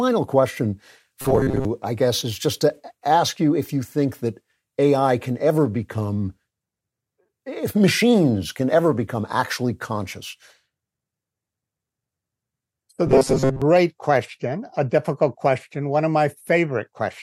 final question for you, I guess, is just to ask you if you think that AI can ever become, if machines can ever become actually conscious. So, this is a great question, a difficult question, one of my favorite questions,